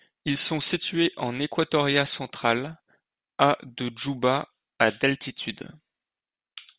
Ils sont situés en Équatoria-Central, à de Djouba à d'altitude.